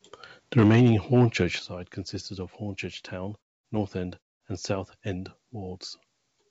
The remaining 'Hornchurch side' consisted of Hornchurch Town, North End, and South End wards.